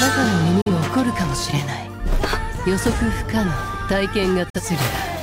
なたの身も起こるかもしれない予測不可能体験型スリ